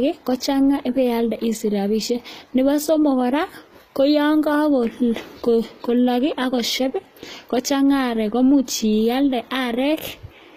ii, kochang'a ibealde isich rabishek. Nebo somok kora ko yon kogolok agosheb ii kochang'a arek komuch ialde arek